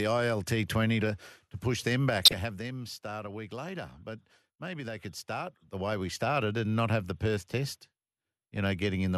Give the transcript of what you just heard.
ILT 20 to, to push them back and have them start a week later. But maybe they could start the way we started and not have the Perth test, you know, getting in the